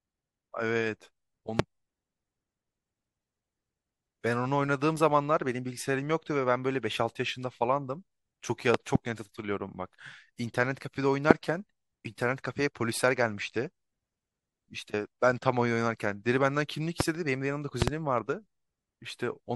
Evet. On, ben onu oynadığım zamanlar benim bilgisayarım yoktu ve ben böyle beş altı yaşında falandım. Çok iyi, çok net hatırlıyorum bak. İnternet kafede oynarken internet kafeye polisler gelmişti. İşte ben tam oyun oynarken deri benden kimlik istedi. Benim de yanımda kuzenim vardı. İşte ondan